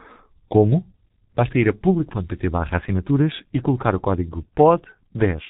Como? Basta ir a público.pt barra assinaturas e colocar o código POD10,